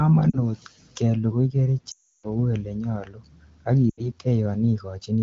kamanut kelugui kerichek kou olenyalu, akiribkei yon igochini